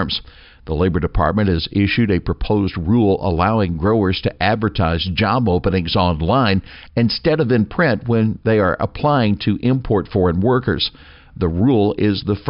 The Labor Department has issued a proposed rule allowing growers to advertise job openings online instead of in print when they are applying to import foreign workers. The rule is the